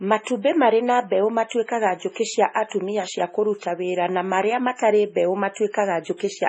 Matumbĩ marĩ na mbeũ matuĩkaga njũkĩ cia atumia cia kũruta wĩra na marĩa matarĩ mbeũ matũikaga njũkĩ cia